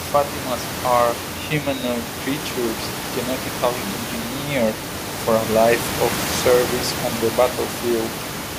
Fatimas are humanoid creatures genetically engineered for a life of service on the battlefield.